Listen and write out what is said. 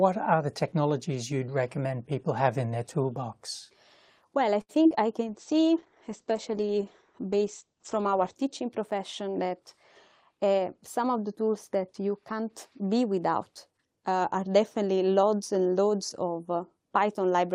what are the technologies you'd recommend people have in their toolbox? Well, I think I can see, especially based from our teaching profession, that uh, some of the tools that you can't be without uh, are definitely loads and loads of uh, Python